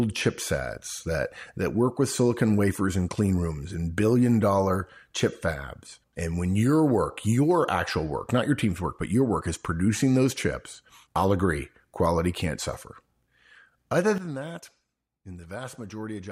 chipsets that that work with silicon wafers in clean rooms and billion dollar chip fabs and when your work your actual work not your team's work but your work is producing those chips i'll agree quality can't suffer other than that in the vast majority of